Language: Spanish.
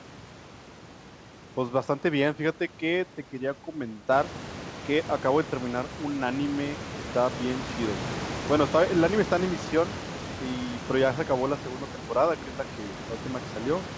Pues bastante bien, fíjate que te quería comentar que acabo de terminar un anime que está bien chido. Bueno, está- el anime está en emisión, y, pero ya se acabó la segunda temporada, que es la que, la última que salió.